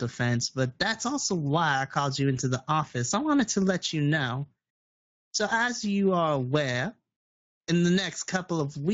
defense, but that's also why I called you into the office. I wanted to let you know. So, as you are aware, in the next couple of